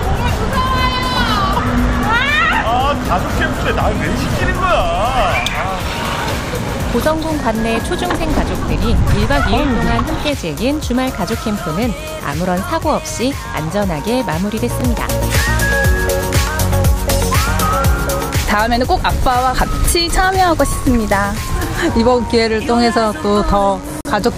아, 가족 캠프에 나왜 시키는 거야? 고성군 관내 초중생 가족들이 1박 2일 동안 함께 즐긴 주말 가족 캠프는 아무런 사고 없이 안전하게 마무리됐습니다. 다음에는 꼭 아빠와 같이 참여하고 싶습니다. 이번 기회를 통해서 또 더